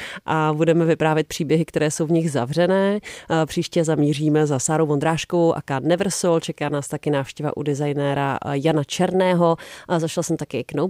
a budeme vyprávět příběhy, které jsou v nich zavřené. Příště zamíříme za za Sárou Vondráškovou a Kat Neversol. Čeká nás taky návštěva u designéra eh, Jana Černého. Zašla jsem taky k Nobody